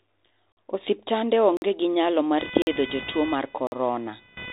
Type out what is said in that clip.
Osiptende onge ginyalo mar thiedho jotuo mar corona.